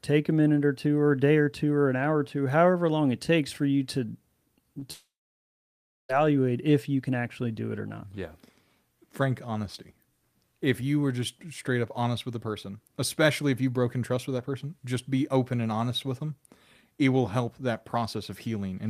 take a minute or two, or a day or two, or an hour or two, however long it takes for you to evaluate if you can actually do it or not. Yeah. Frank honesty if you were just straight up honest with the person, especially if you've broken trust with that person, just be open and honest with them it will help that process of healing and